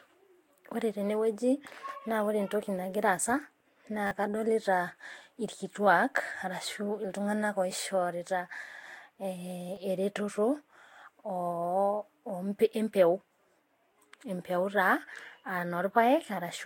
Ore tene wueji naa ore entoki nagira aasa, naa kadolita ilkituak, arashu iltung'anak oishorita eretoto empeko. Empeku taa olpaaek arashu